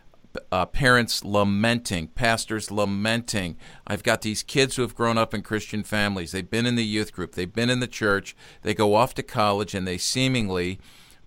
uh, parents lamenting, pastors lamenting. I've got these kids who have grown up in Christian families. They've been in the youth group, they've been in the church, they go off to college, and they seemingly